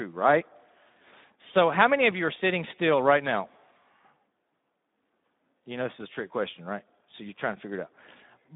right? So, how many of you are sitting still right now? You know, this is a trick question, right? So you're trying to figure it out.